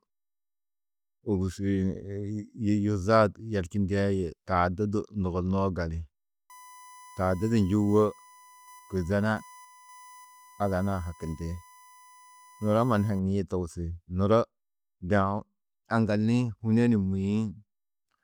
ôwusu yê yu yuzoa yerčindiã yê taa du nugonnoó gali. Taa du, du njûwo kizena ada nuã hakindi. Nuro mannu haŋîe togusi. Nuro de aũ aŋgallo-ĩ hûne ni mûĩ